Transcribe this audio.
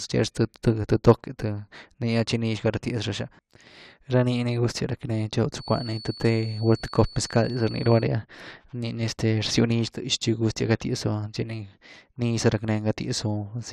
tchee raxa th toqu’e th nia tchi nix ga ratyaz raxa, ranii ni gustyas racknee tchew th cuan’e, th té, gula th cop mezcal’y rnii raba ré, nii ni este rzyw nix tëzu tchi gustyas gat-tyazu ah tchi nix za rackneen gat-tyazu ahora